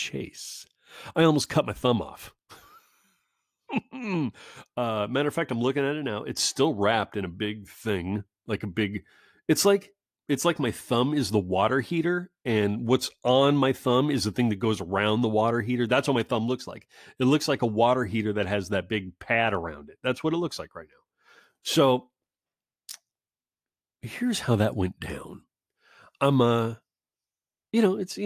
chase. I almost cut my thumb off. uh, matter of fact, I'm looking at it now. It's still wrapped in a big thing, like a big, it's like it's like my thumb is the water heater and what's on my thumb is the thing that goes around the water heater that's what my thumb looks like it looks like a water heater that has that big pad around it that's what it looks like right now so here's how that went down i'm uh you know it's you